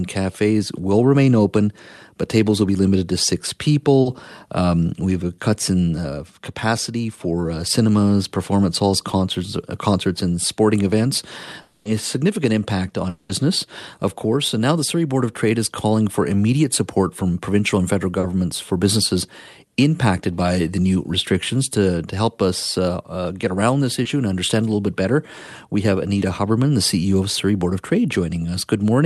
and cafes will remain open but tables will be limited to six people. Um, we have cuts in uh, capacity for uh, cinemas, performance halls, concerts, uh, concerts, and sporting events. a significant impact on business, of course. And now the Surrey Board of Trade is calling for immediate support from provincial and federal governments for businesses impacted by the new restrictions to, to help us uh, uh, get around this issue and understand a little bit better. We have Anita Huberman, the CEO of Surrey Board of Trade, joining us. Good morning,